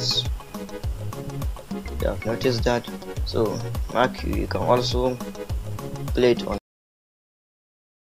you have noticed that so mark you, you can also play it